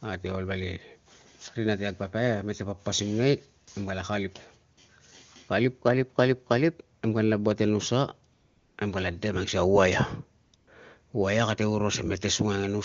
ate ol vali rina ti kag papa e metepapasimnei nem kala kalip. Kalip, kalip, kalip, kalip nemkanla buat e nusa, nem kala de, vang sikei a waia. Waia kate oros e mete sung ang e nusa,